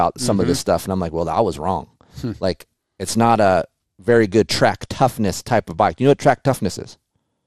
about some mm-hmm. of this mm-hmm. stuff, and I'm like, well, I was wrong. Hmm. Like it's not a very good track toughness type of bike. You know what track toughness is?